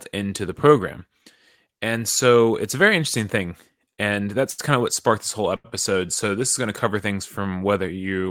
into the program? And so it's a very interesting thing. And that's kind of what sparked this whole episode. So this is going to cover things from whether you